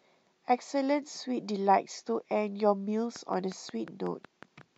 excellent sweet delights to end your meals on a sweet note